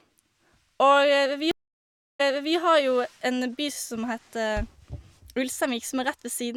Og r vi har jo en by som heter Ulsteinvik, som er rett ved siden